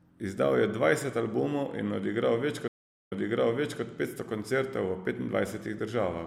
Izdal je dvajset albumov in odigral več kot petsto koncertov v petindvajsetih državah.